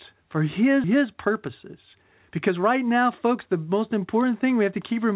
for his his purposes. Because right now, folks, the most important thing we have to keep